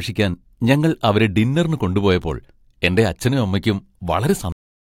ആഘോഷിക്കാൻ ഞങ്ങൾ അവരെ ഡിന്നറിനു കൊണ്ടുപോയപ്പോൾ എന്റെ അച്ഛനും അമ്മയ്ക്കും വളരെ സന്തോഷമായി